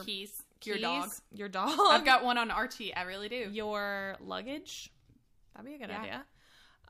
keys, keys your dog, your dog. I've got one on Archie. I really do. Your luggage. That'd be a good yeah. idea.